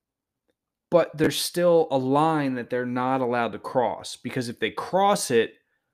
but there's still a line that they're not allowed to cross because if they cross it,